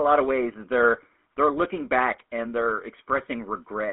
lot of ways they're they're looking back and they're expressing regret.